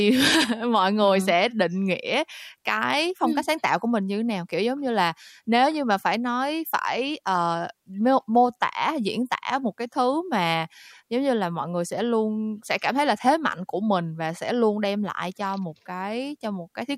mọi người ừ. sẽ định nghĩa cái phong cách sáng tạo của mình như thế nào kiểu giống như là nếu như mà phải nói phải uh, mô tả diễn tả một cái thứ mà giống như là mọi người sẽ luôn sẽ cảm thấy là thế mạnh của mình và sẽ luôn đem lại cho một cái cho một cái thiết